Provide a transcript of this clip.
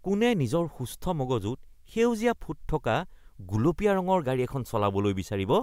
কোনে নিজৰ সুস্থ মগজুত সেউজীয়া ফুট থকা গুলপীয়া ৰঙৰ গাড়ী এখন চলাবলৈ বিচাৰিব?